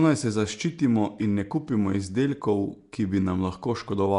naj se zaščitimo in ne kupimo izdelkov, ki bi nam lahko škodovali?